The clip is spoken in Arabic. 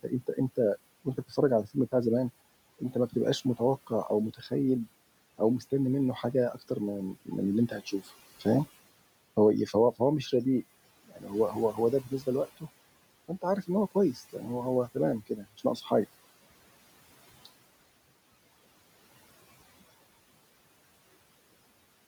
انت انت وانت بتتفرج على الفيلم بتاع زمان انت ما بتبقاش متوقع او متخيل او مستني منه حاجه اكتر من من اللي انت هتشوفه فاهم هو إيه؟ فهو فهو مش رديء يعني هو هو هو ده بالنسبه لوقته فانت عارف ان هو كويس يعني هو هو تمام كده مش ناقص حاجه